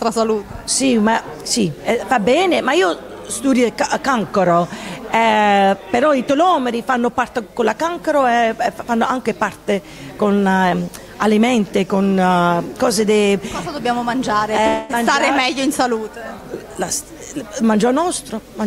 salute? Sì, ma sì, eh, fa bene, ma io studio il cancro, eh, però i telomeri fanno parte con la cancro e eh, eh, fanno anche parte con... Eh, alimenti, con uh, cose di... Cosa dobbiamo mangiare eh, mangiare... stare meglio in salute? La, mangia nostro,